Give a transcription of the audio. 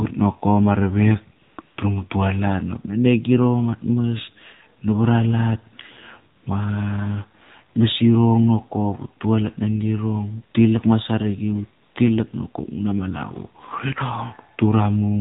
nokop ama ravak, utram utualat nop nani agirong amat mas nava ralat, ma mat mas irong nokop, utualat nari rong uTIlak mat saragi, utilak nokop nguna ma lavo uri raon. Turamung,